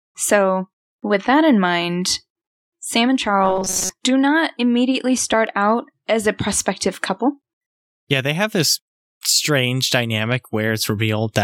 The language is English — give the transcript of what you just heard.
So, with that in mind, Sam and Charles do not immediately start out as a prospective couple. Yeah, they have this strange dynamic where it's revealed